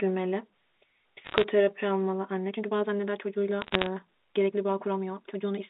görüşülmeli. Psikoterapi almalı anne. Çünkü bazı anneler çocuğuyla e, gerekli bağ kuramıyor. Çocuğunu